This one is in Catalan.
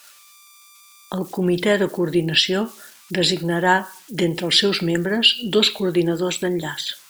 El Comité de Coordinació designarà, d'entre els seus membres, dos coordinadors d'enllaç.